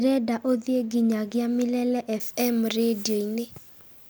ndĩrenda ũthie nginyagia milele f.m. rĩndiũ-inĩ